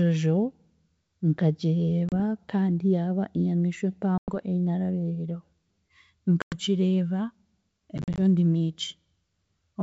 Enjojo nkagireeba kandi yaaba emyamiishwa empango ei naarareebireho, nkagireeba emirundi mingi,